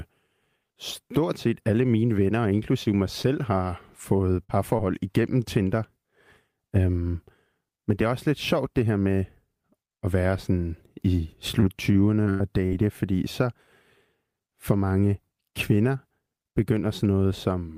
stort set alle mine venner, inklusive mig selv, har fået parforhold igennem Tinder. Øhm, men det er også lidt sjovt det her med at være sådan i slut 20'erne og date, fordi så for mange kvinder begynder sådan noget som